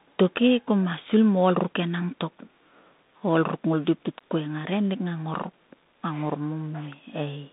Tokhe kuma svillmang o ol ruk enang tok. Ngoldeip tkut kueng ngar ngang nor mommie